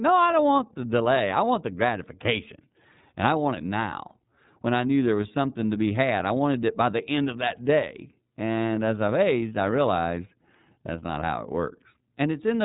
no, I don't want the delay. I want the gratification. And I want it now. When I knew there was something to be had, I wanted it by the end of that day. And as I've aged, I realized that's not how it works. And it's in